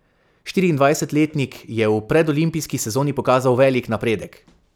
Štiriindvajsetletnik je v predolimpijski sezoni pokazal velik napredek.